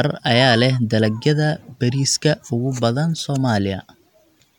ayaa leh dalagyada bariiska ugu badan Soomaaliya